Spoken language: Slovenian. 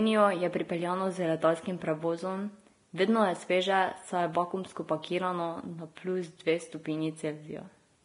je pripeljano z letalskim prevozom, vedno je sveže, saj je vakuumsko pakirano na plus dve stopinji Celzija.